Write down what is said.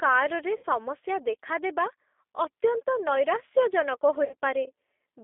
କାର୍‌ରେ ସମସ୍ୟା ଦେଖାଦେବା ଅତ୍ୟନ୍ତ ନୈରାଶ୍ୟଜନକ ହୋଇପାରେ,